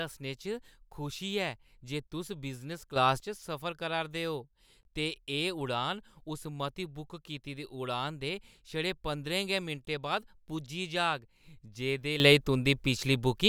दस्सने च खुशी ऐ जे तुस बिजनस क्लासा च सफर करा 'रदे ओ ते एह् उड़ान उस मती बुक कीती दी उड़ान दे छड़े पंदरें गै मिंटें बाद पुज्जी जाह्‌ग जेह्दे लेई तुं'दी पिछली बुकिंग